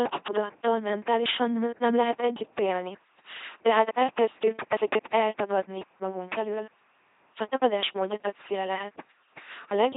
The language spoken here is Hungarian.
a tudattal mentálisan nem lehet együtt élni. Tehát elkezdjük ezeket eltagadni magunk elől. A tagadás módja többféle lehet. A